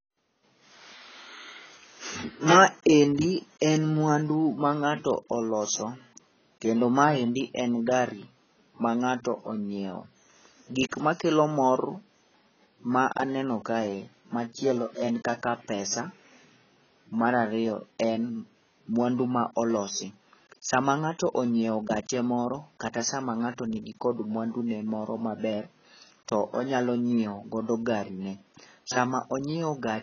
Ma endi en mwandu ma ng'ato oloso, kendo ma endi en gari ma ng'ato ong'iewo. Gik makelo mor ma aneno kae machielo en kaka pesa ,mar ariyo en mwandu ma olosi. Sama ng'ato onyiewo gache moro kata sama ng'ato nigi kod mwandune moro ,to onyalo nyiewogodo garine. Sama onyiewo